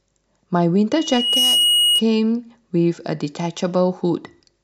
my winter jacket came with a detachable hood